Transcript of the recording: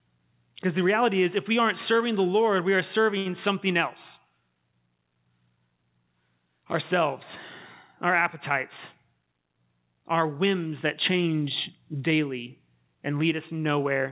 Because the reality is, if we aren't serving the Lord, we are serving something else ourselves, our appetites, our whims that change daily and lead us nowhere